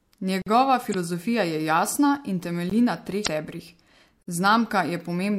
Njegova filozofija je jasna in temelji na treh stebrih: "Znamka je